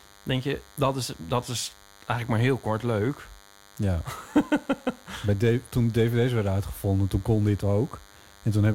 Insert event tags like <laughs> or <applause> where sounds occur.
denk je, dat is, dat is eigenlijk maar heel kort leuk. Ja. <laughs> toen dvd's werden uitgevonden, toen kon dit ook. En toen hebben